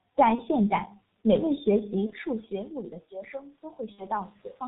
在现代每位学习数学物理的学生都会学到此方